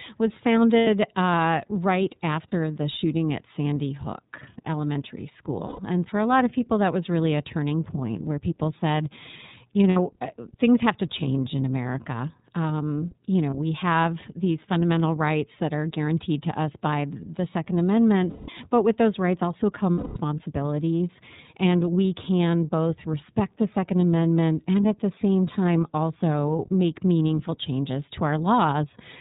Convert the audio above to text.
Was founded uh, right after the shooting at Sandy Hook Elementary school. And for a lot of people, that was really a turning point where people said, you know, uh, things have to change in America. Um, you know, we have these fundamental rights that are guaranteed to us by the Second Amendment, but with those rights also come responsibilities. And we can both respect the Second Amendment and at the same time also make meaningful changes to our laws